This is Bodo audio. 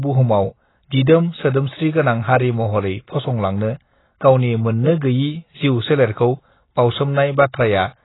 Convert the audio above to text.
बुहुमाव दिदोम सोदोमस्रि गोनां हारि महरै फसंलांनो गावनि मोननो गैयि जिउ सोलेरखौ बाउसोमनाय बाथ्राया